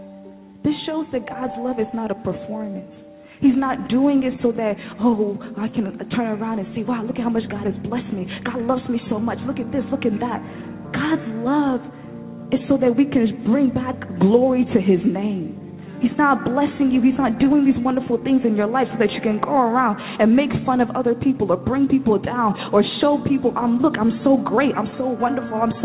This shows that God's love is not a performance. He's not doing it so that, oh, I can turn around and say, wow, look at how much God has blessed me. God loves me so much. Look at this, look at that. God's love is so that we can bring back glory to his name. He's not blessing you. He's not doing these wonderful things in your life so that you can go around and make fun of other people or bring people down or show people, I'm look, I'm so great, I'm so wonderful, I'm so